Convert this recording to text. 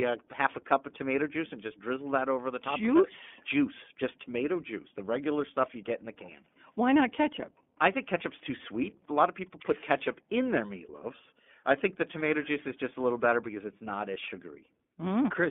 uh, half a cup of tomato juice and just drizzle that over the top Juice? Juice. Just tomato juice. The regular stuff you get in the can. Why not ketchup? I think ketchup's too sweet. A lot of people put ketchup in their meatloafs. I think the tomato juice is just a little better because it's not as sugary. Mm. Chris,